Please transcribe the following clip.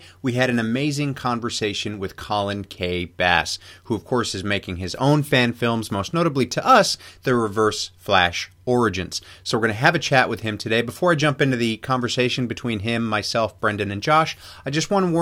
we had an amazing conversation with Colin K. Bass, who, of course, is making his own fan films, most notably to us, the Reverse Flash Origins. So we're going to have a chat with him today. Before I jump into the conversation between him, myself, Brendan, and Josh, I just want to warn